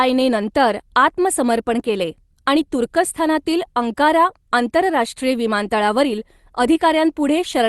नंतर आत्मसमर्पण केले आणि तुर्कस्थानातील अंकारा आंतरराष्ट्रीय विमानतळावरील अधिकाऱ्यांपुढे